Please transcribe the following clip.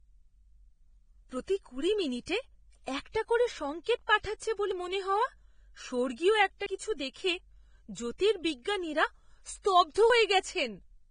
প্রতি কুড়ি মিনিটে একটা করে সঙ্কেত পাঠাচ্ছে বলে মনে হওয়া স্বর্গীয় একটা কিছু দেখে জ্যোতির্বিজ্ঞানীরা স্তব্ধ হয়ে গেছেন।